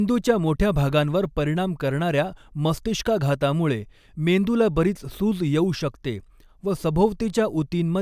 मेंदूच्या मोठ्या भागांवर परिणाम करणाऱ्या मस्तिष्काघातामुळे मेंदूला बरीच सूज येऊ शकते व सभोवतीच्या उतींमध्ये